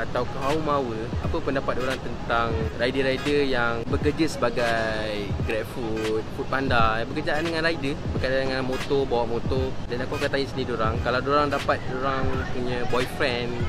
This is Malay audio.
atau kau mawa apa pendapat orang tentang rider-rider yang bekerja sebagai grab food, food panda yang bekerja dengan rider berkaitan dengan motor, bawa motor dan aku akan tanya sendiri orang kalau orang dapat orang punya boyfriend